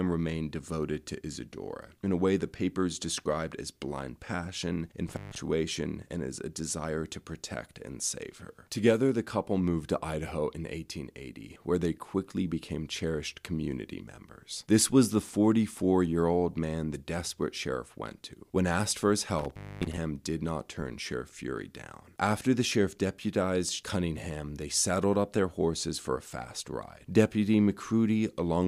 remained devoted to Isadora, in a way the papers described as blind passion, infatuation, and as a desire to protect and save her. Together, the couple moved to Idaho in 1880, where they quickly became cherished community members. This was the 44 year old man the desperate sheriff went to. When asked for his help, Cunningham did not turn Sheriff Fury down. After the sheriff deputized Cunningham, they saddled up their horses for a fast ride. Deputy McCrudy, along